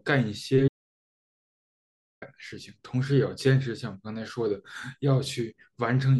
干一些感的事情，同时也要坚持像我刚才说的，要去完成一